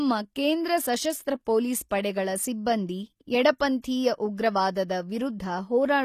ನಮ್ಮ ಕೇಂದ್ರ ಸಶಸ್ತ್ರ ಪೊಲೀಸ್ ಪಡೆಗಳ ಸಿಬ್ಬಂದಿ ಎಡಪಂಥೀಯ ಉಗ್ರವಾದದ ವಿರುದ್ಧ